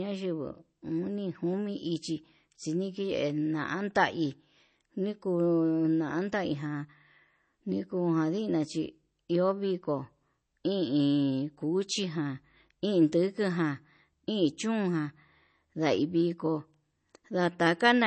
nayunguu uni komi ichí, chi niyee nata hí nikuu nanda iin ján nikuu jandina chí iho viko hi iin cuchiján iin tukuján iin chún ján ndaiviko ndatakana